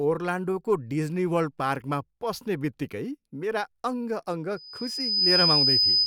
ओर्लान्डोको डिज्नीवर्ल्ड पार्कमा पस्नेबित्तिकै मेरा अङ्ग अङ्ग खुसीले रमाउँदै थिए।